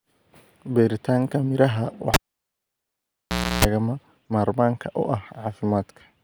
Beeritaanka miraha waxay lagama maarmaanka u ah caafimaadka.